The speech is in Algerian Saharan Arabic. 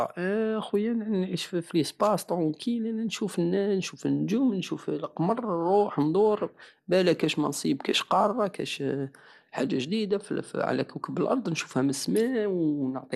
اه خويا نعيش في ليسباس طرونكيل انا- انا نشوف النجوم نشوف لقمر نروح ندور بالاك كشمى نصيب كش قارة كش حاجة جديدة فف- على كوكب الارض نشوفها من السماء ونعطيها